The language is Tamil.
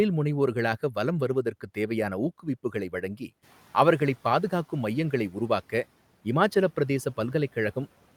முனைவோர்களாக வலம் வருவதற்குத் தேவையான ஊக்குவிப்புகளை வழங்கி அவர்களைப் பாதுகாக்கும் மையங்களை உருவாக்க, இமாச்சலப்பிரதேசப் பல்கலைக்கழகம்